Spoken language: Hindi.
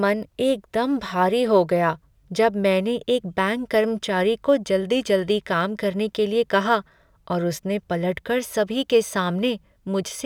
मन एकदम भारी हो गया जब मैंने एक बैंक कर्मचारी को जल्दी जल्दी काम करने के लिए कहा, और उसने पलटकर सभी के सामने मुझे